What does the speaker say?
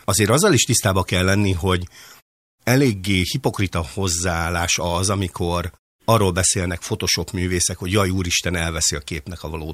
azért azzal is tisztába kell lenni, hogy eléggé hipokrita hozzáállás az, amikor arról beszélnek Photoshop művészek, hogy jaj, úristen, elveszi a képnek a valódi